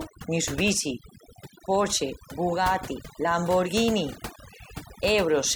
Mitsubishi, Porsche, Bugatti, Lamborghini, Ebro,